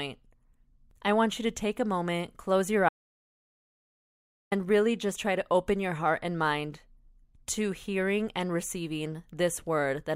I want you to take a moment, close your and really just try to open your heart and mind to hearing and receiving this word that